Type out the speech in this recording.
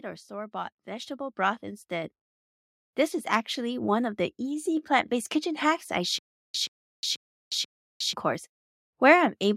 or store bought vegetable broth instead. This is actually one of the easy plant based kitchen hacks I share course, where I'm able